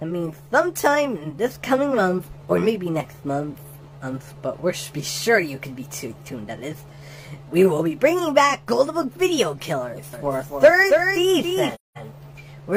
I mean, sometime this coming month, or maybe next month, um, but we're be sure you can be too tuned that is, we will be bringing back Golden Book Video Killers for a third season. We're